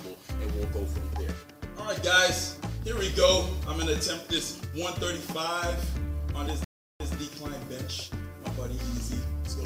and we'll go from there. All right, guys, here we go. I'm going to attempt this 135 on this decline bench. My buddy Easy is going